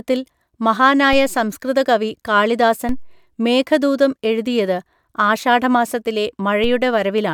മഹാനായ സംസ്കൃത കവി കാളിദാസൻ മേഘദൂതം എഴുതിയത് ആഷാഢമാസത്തിലെ മഴയുടെ വരവിലാണ്.